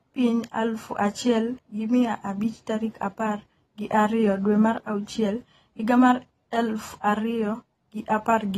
piny aluf achiel gi miya abich tarik apar gi ariyo dwe mar auchiel higa mar aluf ariyo gi apar gi